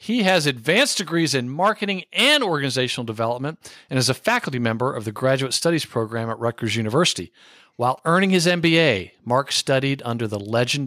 He has advanced degrees in marketing and organizational development and is a faculty member of the graduate studies program at Rutgers University. While earning his MBA, Mark studied under the legendary